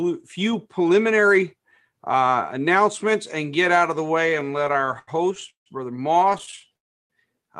a few preliminary uh, announcements and get out of the way and let our host, Brother Moss,